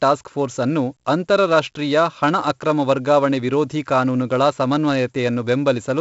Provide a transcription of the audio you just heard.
task force ಅನ್ನು ಅಂತರರಾಷ್ಟ್ರೀಯ ಹಣ ಅಕ್ರಮ ವರ್ಗಾವಣೆ ವಿರೋಧಿ ಕಾನೂನುಗಳ ಸಮನ್ವಯತೆಯನ್ನು ಬೆಂಬಲಿಸಲು